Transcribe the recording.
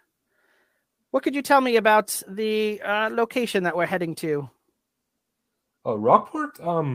What could you tell me about the uh, location that we're heading to? Oh, Rockport. Um,